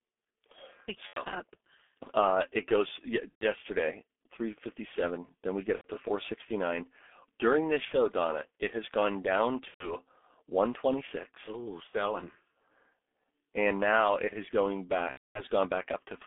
So uh it goes y- yesterday 357. Then we get to 469. During this show, Donna, it has gone down to 126. Ooh, selling. And now it is going back gone back up to